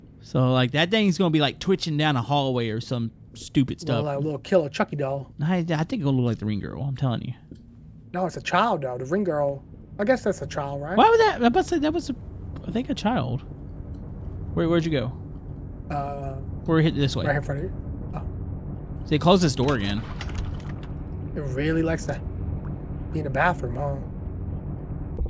So like that thing's gonna be like twitching down a hallway or some stupid stuff. Well, like a little killer Chucky doll. I, I think it'll look like the ring girl. I'm telling you. No, it's a child though. The ring girl. I guess that's a child, right? Why would that? I must say that was, a, I think, a child. Where, where'd you go? Uh, We're hit this way. Right in front of you. Oh. So they closed this door again. It really likes to be in the bathroom, huh? All